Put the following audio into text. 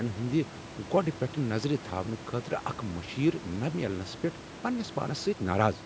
ہٕندِ گۄڈٕ پیٹھہٕ نظر تھاونہ خٲطرٕ اکھ مشیر نَہ مِلنس پیٹھ پننس پانس سۭتۍ ناراض ۔